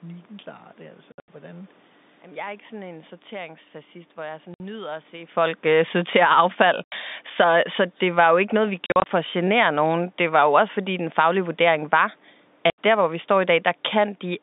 teknikken klare det? Altså, hvordan... Jamen, jeg er ikke sådan en sorteringsfascist, hvor jeg sådan nyder at se folk øh, sortere affald. Så, så det var jo ikke noget, vi gjorde for at genere nogen. Det var jo også, fordi den faglige vurdering var, at der, hvor vi står i dag, der kan de